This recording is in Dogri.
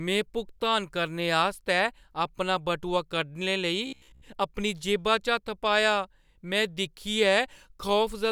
में भुगतान करने आस्तै अपना बटुआ कड्ढने लेई अपनी जेबा च हत्थ पाया। में दिक्खियै खौफजदा